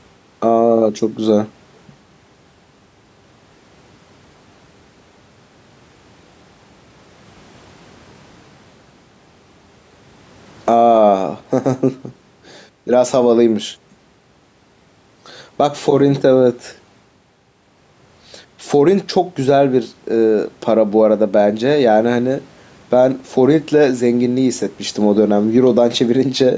Aa çok güzel. Aa biraz havalıymış. Bak forint evet. Forint çok güzel bir e, para bu arada bence. Yani hani ben forintle zenginliği hissetmiştim o dönem. Euro'dan çevirince